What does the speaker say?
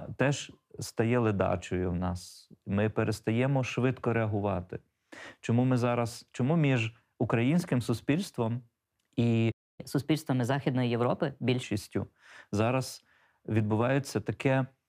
теж стає ледачою в нас. Ми перестаємо швидко реагувати. Чому ми зараз, чому між українським суспільством і суспільствами Західної Європи більшістю зараз відбувається таке